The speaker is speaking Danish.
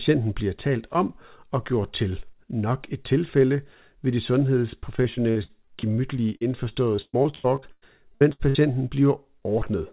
patienten bliver talt om og gjort til nok et tilfælde ved de sundhedsprofessionelles gemytlige indforståede small talk, mens patienten bliver ordnet